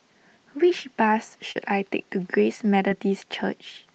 which bus should I take to Grace Methodist Church